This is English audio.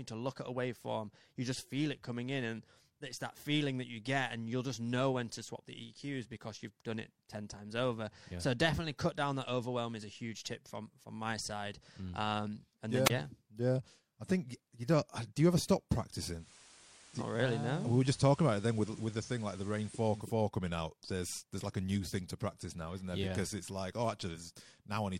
to look at a waveform, you just feel it coming in. And it's that feeling that you get, and you'll just know when to swap the EQs because you've done it 10 times over. Yeah. So, definitely cut down that overwhelm is a huge tip from, from my side. Mm. Um, and yeah. then, yeah. Yeah. I think you don't. Uh, do you ever stop practicing? Not really. No. Uh, we were just talking about it then with with the thing like the Rane Four coming out. There's there's like a new thing to practice now, isn't there? Yeah. Because it's like oh, actually, now I need